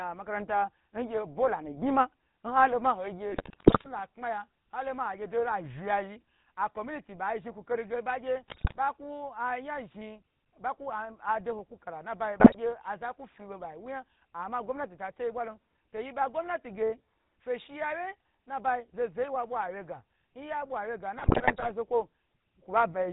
a makaranta u ngye bolanagyn ma n haloma hogy osu la pmaya holoma hagye dohola viyazhi a community ba zhni kukoli bagy ba ku ayan zhni a adoho kuka n nabayi bagy i azakufi ba wugan ama gomnatu ta che ye twalon yiba gomnatige kwo she ya wye nabayi zaho zaho yi wabwa awye ga nya bwa awye ga na makaranta zoko kwo ba bmayi